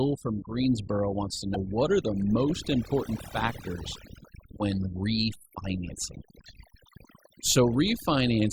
from Greensboro wants to know what are the most important factors when refinancing? So, refinancing